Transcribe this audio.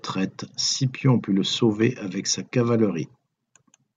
retraite, Scipion put le sauver avec sa cavalerie.